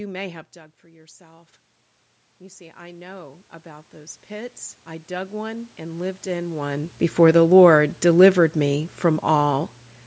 you may have dug for yourself. You see, I know about those pits. I dug one and lived in one before the Lord delivered me from all.